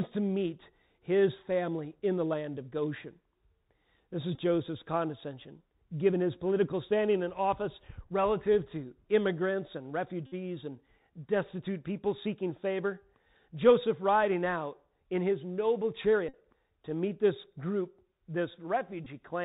to meet his family in the land of Goshen. This is Joseph's condescension, given his political standing and office relative to immigrants and refugees and destitute people seeking favor. Joseph riding out in his noble chariot to meet this group, this refugee clan,